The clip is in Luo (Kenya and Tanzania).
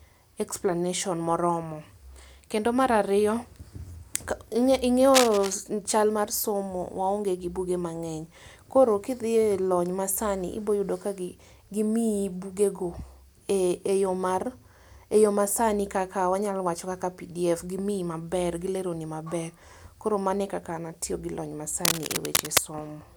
explanation moromo. Kendo mar ariyo ing'e ing'eyo chal mar somo waonge gi buge mang'eny , koro kidhi e lony ma sani ibo yudo ka gi gimii buge go e yoo mar eyo masani e lony masani kaka pdf gimiyi mabe gilero ni maber. Koro mane kaka tiyo gi lony ma sani e weche somo.